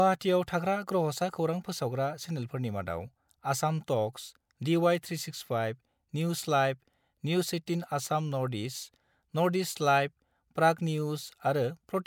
गुवाहाटीआव थानाय ग्रहसा खौरां फोसावग्रा चैनेलफोरनि मादाव Assam talks, DY 365, news live, news 18 Assam north east, north east live, Prag news आरो